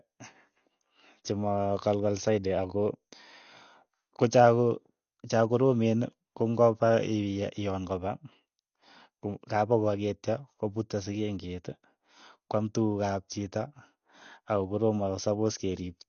chemokolokol saiti ako kocha ko chakoromen ko ng'opa ipiy iyon kopa ko kapokwaketia kopute sikenget, kwam tukuk ap chito, akokoroom, ako sapos keriip